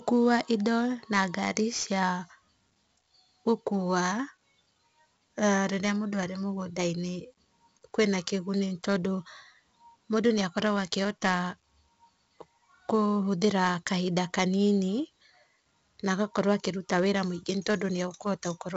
Gũkua indo na ngari cia gũkua rĩrĩa mũndũ arĩ mũgũnda-inĩ kwĩna kĩguni nĩ tondũ mũndũ nĩ akoragwo akĩhota kũhũthĩra kahinda kanini na agakorwo akĩruta wĩra mũingĩ nĩ tondũ nĩ akũhota gũkorwo